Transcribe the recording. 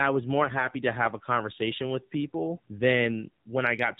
i was more happy to have a conversation with people than when i got